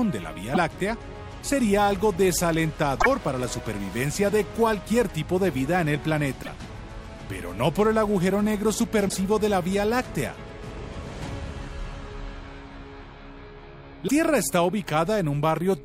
de la Vía Láctea, sería algo desalentador para la supervivencia de cualquier tipo de vida en el planeta. Pero no por el agujero negro supermasivo de la Vía Láctea. La Tierra está ubicada en un barrio